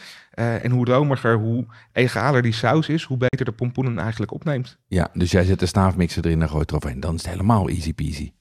en hoe romiger, hoe egaler die saus is, hoe beter de pompoen eigenlijk opneemt. Ja, dus jij zet de staafmixer erin en gooit eroverheen. Dan is het helemaal easy peasy.